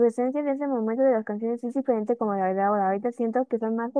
esencia en ese momento de las canciones es diferente como la de ahora. Ahorita siento que son más